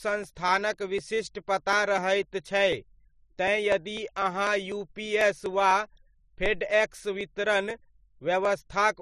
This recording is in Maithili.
संस्थानक विशिष्ट पता रहैत छै, तेँ यदि अहाँ यूपीएस वा फेडएक्स वितरण व्यवस्थाक